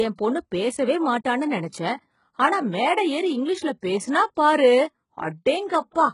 என் பொண்ணு பேசவே மாட்டான்னு நெனச்சேன், ஆனா மேடை ஏறி இங்கிலிஷ்ல பேசினா பாரு, அடேங்கப்பா.